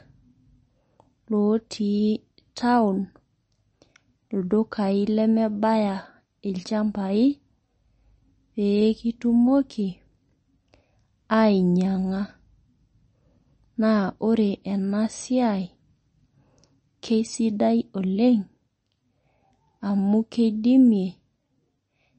looti town ildukai lemebaya ilchambai pee kitumoki ainyang'a naa ore ena siai keisidai oleng' amu kidimie